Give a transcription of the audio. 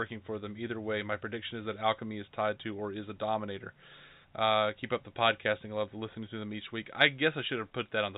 working for them. Either way, my prediction is that Alchemy is tied to or is a dominator. Uh, keep up the podcasting. I love listening to them each week. I guess I should have put that on the